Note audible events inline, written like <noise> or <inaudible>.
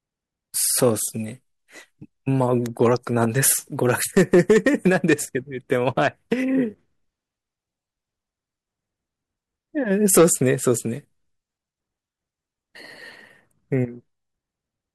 そうですね。まあ、娯楽なんです。娯楽 <laughs> なんですけど、言っても、はい。そうですね、そうですね。うん。